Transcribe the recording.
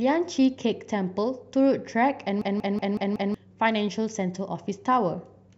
Lian Chee Kek Temple Turut Track and Financial Centre Office Tower